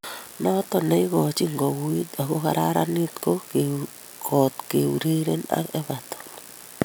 "Noto neigochin kouit ago kararanit kot keureren ak Everton".